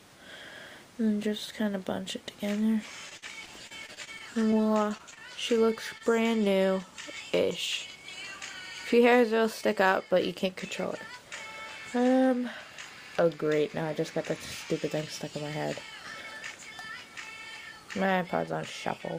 And just kind of bunch it together. And voila, she looks brand new-ish few hairs will stick out, but you can't control it. Um, oh great, now I just got that stupid thing stuck in my head. My iPod's on shuffle.